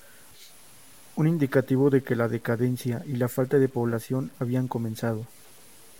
Un indicativo de que la decadencia y la falta de población habían comenzado.